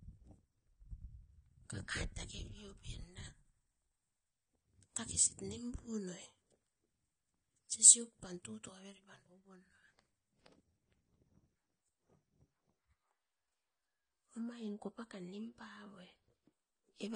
Kakateke piomin'na, takesit nimpu noin sisiop pan tuto avere pan tuto avere pan o pan mara, omain kopaka nimpa oit